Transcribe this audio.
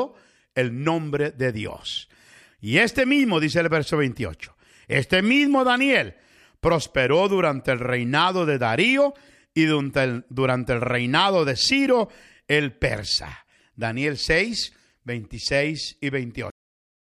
el nombre de Dios. Y este mismo, dice el verso 28, este mismo Daniel, prosperó durante el reinado de Darío y durante el, reinado de Ciro el persa. Daniel 6, 26 y 28.